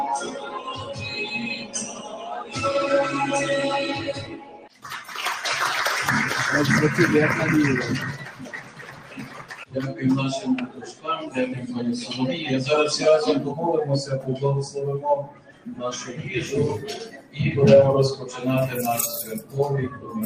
Дякую нашим дужкам, дякую пані Соломії. Зараз всі разом помолимося, поблагословимо нашу їжу і будемо розпочинати наш святковий обмін.